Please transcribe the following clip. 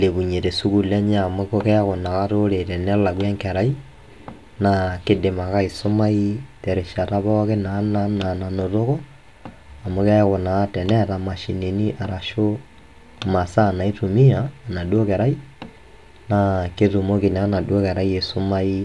ailepunye te sukuulini enye amu keaku ore inakata tenelau enkerai naa keidim ake aisumai te rishata pookin naa nanotoko amu keaku naa teneata mashinini arashuu masaa naitumiya enaduo kerai naa ketumoki naa enaduo kerai aisumaii